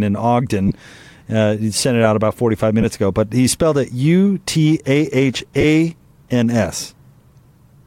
in Ogden. Uh, he sent it out about 45 minutes ago, but he spelled it U T A H A N S.